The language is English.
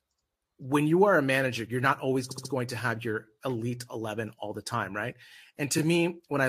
when you are a manager, you're not always going to have your elite 11 all the time, right? And to me, when I